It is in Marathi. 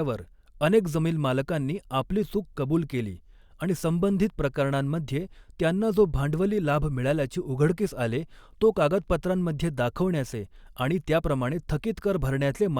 अनेक जमीन मालकांनी आपली चूक कबूल केली आणि संबंधित प्रकरणांमध्ये त्यांना जो भांडवली लाभ मिळाल्याचे उघ़डकीस आले, तो कागदपत्रांमध्ये दाखवण्याचे आणि त्याप्रमाणे थकित कर भरण्याचे